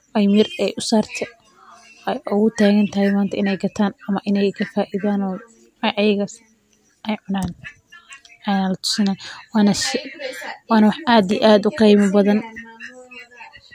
ee miir u sarte ayey ogu tagantahay manta in ee gatan, ama ee kafaidhan o ayagas eecunan aya latusini haya, wana wax aad iyo aad u qeyma badan.